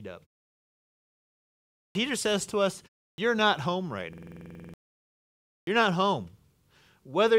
up. Peter says to us, You're not home right You're not home. Whether